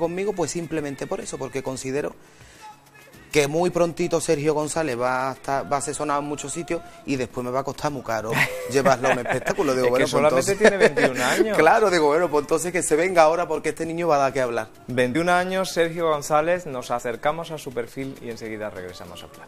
conmigo, pues simplemente por eso, porque considero que muy prontito Sergio González va a, estar, va a ser sonado en muchos sitios y después me va a costar muy caro llevarlo a un espectáculo. Digo, bueno, pues solamente entonces... tiene 21 años. claro, digo, bueno, pues entonces que se venga ahora porque este niño va a dar que hablar. 21 años, Sergio González, nos acercamos a su perfil y enseguida regresamos a Plata.